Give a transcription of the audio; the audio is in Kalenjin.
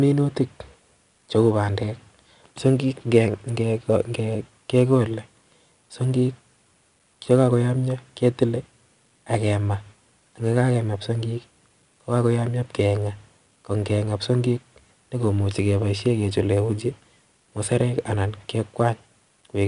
kominutik cheuu bandek, psong'ik ng'ekol, psong'ik chekokoyomnyo ketile ak kemaa ak yekakema psong'ik kokoyomnyo iib keng'a, ko nge'nga psong'ik komuchi keboishen kechulen uchi, musarek anan kekwany koik